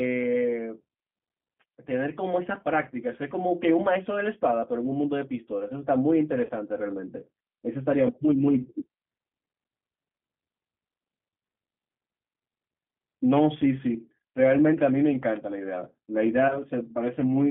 eh, tener como esas prácticas, ser como que un maestro de la espada, pero en un mundo de pistolas. Eso está muy interesante realmente. Eso estaría muy, muy No, sí, sí. Realmente a mí me encanta la idea. La idea se parece muy,